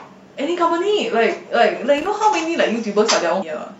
any company like like like you know how many like YouTuber start their own a not